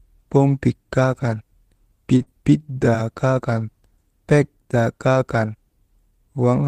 pompik kaa kan, pitpitdaa kaa kan, pekdaa kaa kan, waŋ